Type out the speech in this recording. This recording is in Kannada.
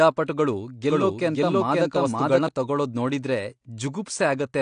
ಕ್ರೀಡಾಪಟುಗಳು ಗೆಲ್ಲೋಕ್ಕೇಂತ ಮಾದಕವಸ್ತುಗಳ್ನ ತಗೊಳೋದ್ ನೋಡಿದ್ರೆ ಜುಗುಪ್ಸೆ ಆಗತ್ತೆ